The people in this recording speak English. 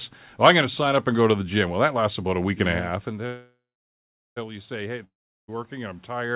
Well, I'm going to sign up and go to the gym. Well, that lasts about a week and a half until you say, hey, it's working and I'm tired and I'm not doing it